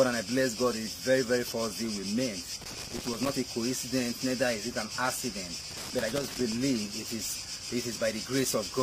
and I bless God. It's very, very first deal we made. It was not a coincidence, neither is it an accident. But I just believe it is it is by the grace of